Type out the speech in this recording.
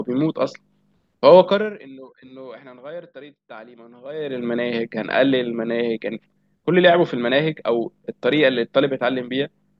بيموت اصلا فهو قرر انه انه احنا هنغير طريقه التعليم هنغير المناهج هنقلل المناهج هن... كل لعبه في المناهج او الطريقه اللي الطالب يتعلم بيها